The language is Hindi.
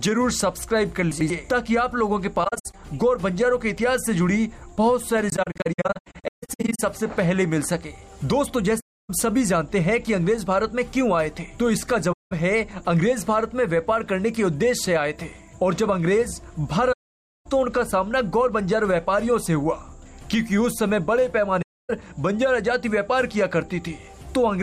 जरूर सब्सक्राइब कर लीजिए ताकि आप लोगों के पास गौर बंजारों के इतिहास से जुड़ी बहुत सारी जानकारियां ऐसे ही सबसे पहले मिल सके दोस्तों जैसे सभी जानते हैं कि अंग्रेज भारत में क्यों आए थे तो इसका है अंग्रेज भारत में व्यापार करने के उद्देश्य से आए थे और जब अंग्रेज भारत तो उनका सामना गौर बंजार व्यापारियों से हुआ क्योंकि उस समय बड़े पैमाने बंजारा जाति व्यापार किया करती थी तो